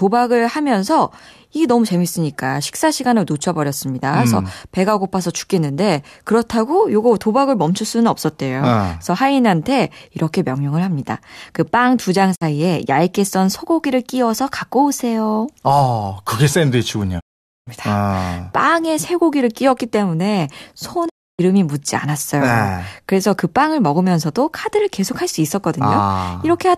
도박을 하면서 이게 너무 재밌으니까 식사 시간을 놓쳐버렸습니다. 그래서 음. 배가 고파서 죽겠는데 그렇다고 요거 도박을 멈출 수는 없었대요. 아. 그래서 하인한테 이렇게 명령을 합니다. 그 빵 두 장 사이에 얇게 썬 소고기를 끼워서 갖고 오세요. 아, 그게 샌드위치군요. 그렇습니다. 아. 빵에 쇠고기를 끼웠기 때문에 손에 기름이 묻지 않았어요. 네. 그래서 그 빵을 먹으면서도 카드를 계속 할 수 있었거든요. 아. 이렇게 하다